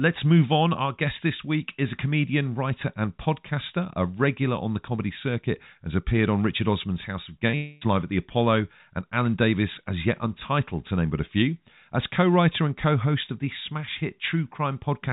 let's move on. Our guest this week is a comedian, writer, and podcaster, a regular on the comedy circuit, has appeared on Richard Osman's House of Games, live at the Apollo, and Alan Davies as yet untitled, to name but a few. As co-writer and co-host of the smash hit true crime podcast